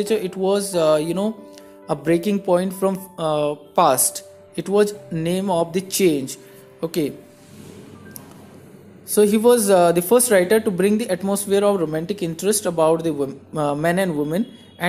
literature it was uh, you know a breaking point from uh, past it was name of the change okay so he was uh, the first writer to bring the atmosphere of romantic interest about the uh, men and women and